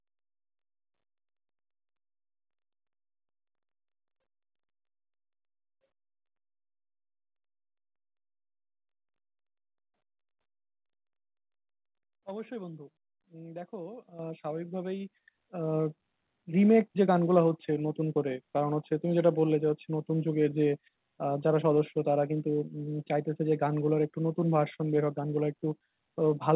অবশ্যই বন্ধু উম, দেখো আহ, স্বাভাবিকভাবেই রিমেক যে গানগুলো হচ্ছে নতুন করে কারণ হচ্ছে তুমি যেটা বললে যে হচ্ছে নতুন যুগের যে আহ, যারা সদস্য তারা কিন্তু উম, চাইতেছে যে গানগুলোর একটু নতুন ভার্সন বের হোক গানগুলো একটু আহ, ভালো